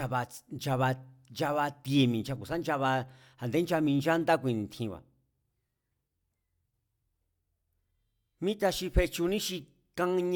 nchab. nchabatie mi̱e̱ ku̱ sa nchabatsie, a̱ndé nchaminchándá kui ni̱tjinba̱, míta xi fechuní xi kan